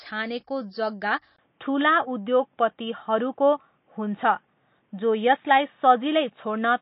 छानेको जग्गा ठुला उद्योगपतिहरूको हुन्छ जो यसलाई सजिलै छोड्न